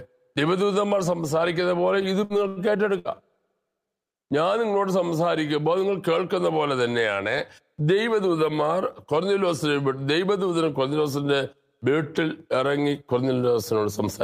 ദൈവദൂതന്മാർ സംസാരിക്കുന്ന പോലെ ഇതും നിങ്ങൾക്ക് ഏറ്റെടുക്കാം ഞാൻ നിങ്ങളോട് സംസാരിക്കുമ്പോൾ നിങ്ങൾ കേൾക്കുന്ന പോലെ തന്നെയാണ് ദൈവദൂതന്മാർ കൊർന്നിലോസിനെ ദൈവദൂതനും കൊർന്നിലോസിൻ്റെ വീട്ടിൽ ഇറങ്ങി കൊർന്നിലോസിനോട്